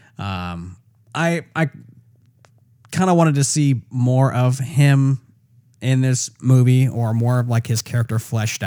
um, I I kind of wanted to see more of him in this movie or more of like his character fleshed